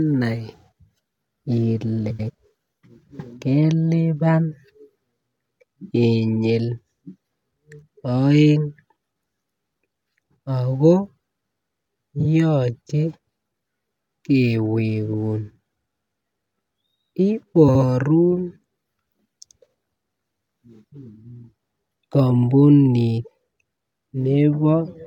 kenai ile kelipan inyil aeng ako yoche kewegun Iborun kampunit nebo